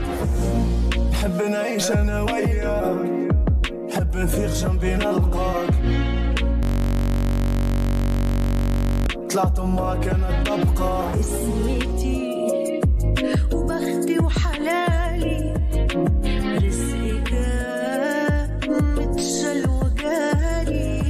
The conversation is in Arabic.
نفيق جنبي نلقاك طلعت امك انا تبقى اسميتي